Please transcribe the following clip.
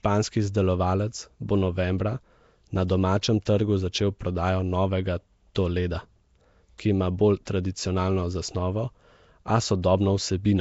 Španski izdelovalec bo novembra na domačem trgu začel prodajo novega toleda, ki ima bolj tradicionalno zasnovo, a sodobno vsebino.